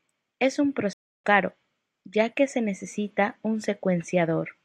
es un proceso caro ya que se necesita un secuenciador.